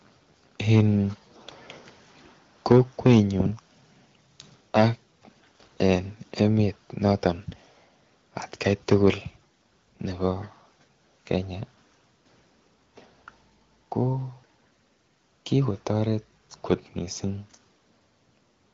En kokwenyun ak en emet noton atgai tukul nebo Kenya ko kikotoret kot missing